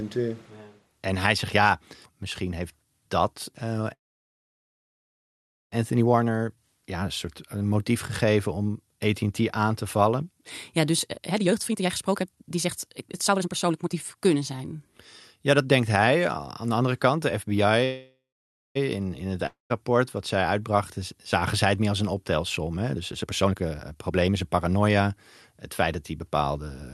AT&T. En hij zegt, ja, misschien heeft dat eh, Anthony Warner ja, een soort een motief gegeven om AT&T aan te vallen. Ja, dus eh, de jeugdvriend die jij gesproken hebt, die zegt... het zou wel eens een persoonlijk motief kunnen zijn. Ja, dat denkt hij. Aan de andere kant, de FBI in, in het eindrapport wat zij uitbrachten, zagen zij het meer als een optelsom. Hè? Dus zijn persoonlijke eh, problemen, zijn paranoia, het feit dat hij bepaalde